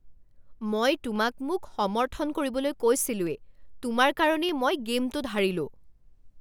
মই তোমাক মোক সমৰ্থন কৰিবলৈ কৈছিলোৱেই! তোমাৰ কাৰণেই মই গে'মটোত হাৰিলোঁ!